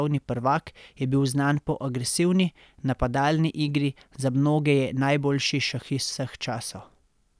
prvak je bil znan po agresivni, napadalni igri, za mnoge je najboljši šahist vseh časov.